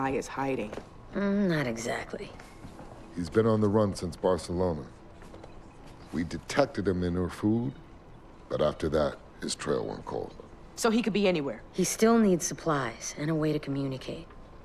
is hiding. Mm, not exactly. He's been on the run since Barcelona. We detected him in Erfoud, but after that, his trail went cold. So he could be anywhere. He still needs supplies and a way to communicate.